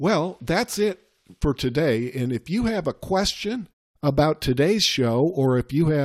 Well, that's it for today. And if you have a question about today's show, or if you have